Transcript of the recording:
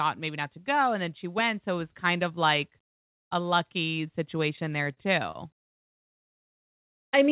thought maybe not to go. And then she went. So it was kind of like a lucky situation there, too. I